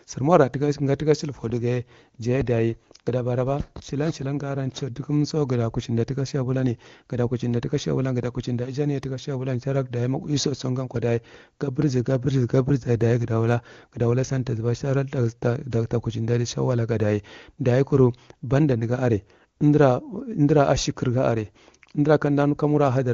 sir mora ga tika sil fourghi ye ja ye daye ga tabaraba shedum shelan ga aran dan so ga ta kuchinda tishabulai oja ta kuchinda iyaye tika shabulan, daye ma ga uwi sodo gan ko daye ga braza ga braza gu braza daye ga ta wula ban ta zuba chirak ta kuchinda di shawadlaka, daye kuru band negu are, umdara a shekra ga are, umdura ka mur lia